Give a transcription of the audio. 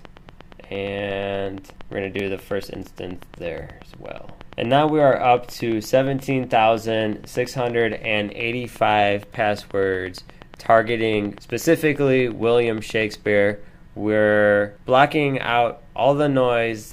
and we're gonna do the first instance there as well. And now we are up to 17,685 passwords targeting specifically William Shakespeare. We're blocking out all the noise